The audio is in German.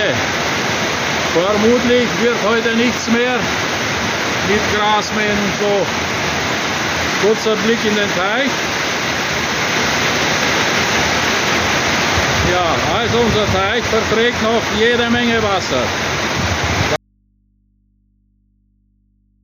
Vermutlich wird heute nichts mehr mit Grasmähen und so. Kurzer Blick in den Teich. Ja, also unser Teich verträgt noch jede Menge Wasser.